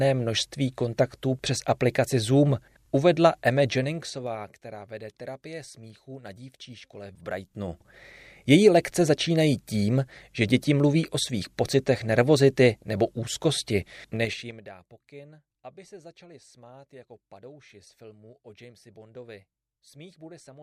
množství kontaktů přes aplikaci Zoom, uvedla Emma Jenningsová, která vede terapie smíchu na dívčí škole v Brightonu. Její lekce začínají tím, že děti mluví o svých pocitech nervozity nebo úzkosti, než jim dá pokyn, aby se začali smát jako padouši z filmu o Jamesi Bondovi. Smích bude